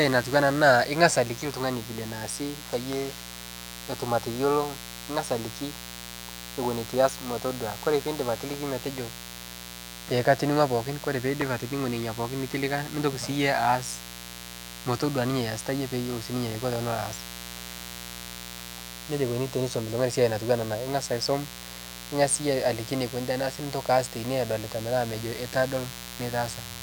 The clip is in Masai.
natiunaa ana ingas aliki ltungani bile neasi peyie etum atayiolo, ingas aliki ewen etu iyas metodua. Kore piindip atiliki metejo ee katoning'ua pookin, koree peidip atoning'u nena pookin nitolika, nintoki sii iyie aas metodua ninye iasita iyie peyie eyiolou sii ninye neiko peelo aaas. Neja eikoni teneisumi ltungani siai natiwuaa inia. Ingas aisum, ningas iyie aliki neikoni teneasi nintoki aas teineweji edolita metaa mejo eitu adol.